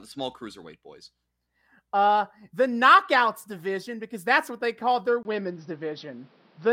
the small cruiserweight boys. Uh, the knockouts division because that's what they called their women's division. The